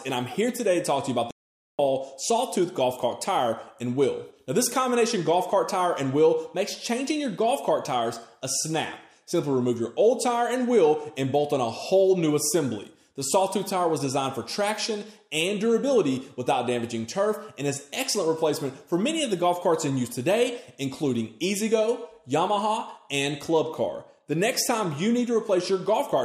and I'm here today to talk to you about the Greenball Sawtooth Golf Cart Tire and Wheel. Now, this combination golf cart tire and wheel makes changing your golf cart tires a snap. Simply remove your old tire and wheel and bolt on a whole new assembly. The Sawtooth tire was designed for traction and durability without damaging turf and is excellent replacement for many of the golf carts in use today, including EZ-GO, Yamaha, and Club Car. The next time you need to replace your golf cart